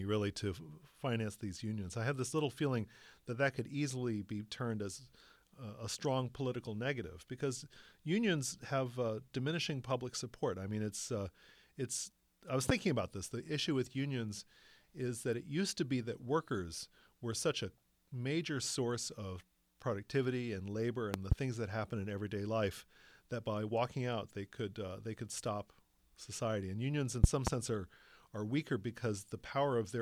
really, to finance these unions. I have this little feeling that that could easily be turned as a strong political negative because unions have uh, diminishing public support. I mean, it's uh, it's. I was thinking about this. The issue with unions is that it used to be that workers were such a major source of productivity and labor and the things that happen in everyday life that by walking out they could uh, they could stop society. And unions, in some sense, are are weaker because the power of their